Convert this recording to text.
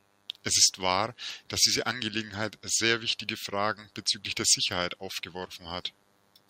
Es ist wahr, dass diese Angelegenheit sehr wichtige Fragen bezüglich der Sicherheit aufgeworfen hat.